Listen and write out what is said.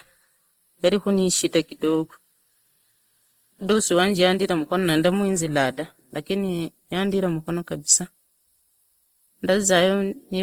ndarikha niishida kidogo, muolosi wanje yamba mukhono na ndamuizirira ta lakini yandira muhono kabisa, ndazayo